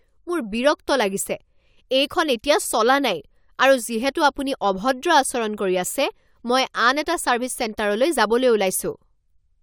মোৰ বিৰক্ত লাগিছে। এইখন এতিয়া চলা নাই আৰু যিহেতু আপুনি অভদ্ৰ আচৰণ কৰি আছে মই আন এটা ছাৰ্ভিছ চেণ্টাৰলৈ যাবলৈ ওলাইছোঁ।